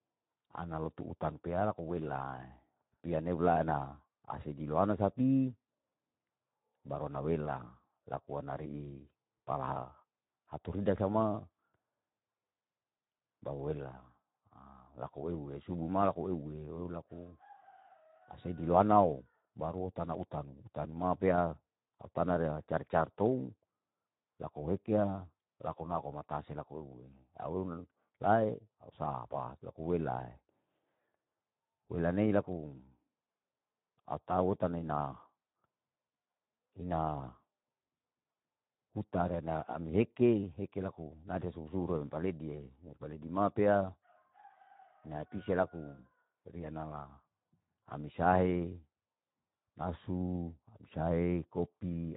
ana otun utang pea laku wela, pie leu la'na asedi loana sapi baru ana weila laku ana rei pala haturida sama baru wela ha, laku ehue subu ma laku ehue asedi lohanao baru tana utanu, utanu ma pea, au tana rea car car to laku wekea, laku ma koma tase lakue, au nan lae au saa pas, laku welae, wela nei laku au ta untanu laku ina utarana ami heke, heke laku nadea subuh subuh roron paledie, paledi ma pea na pise laku riya nala, ami sae nasu, ami sae kopi,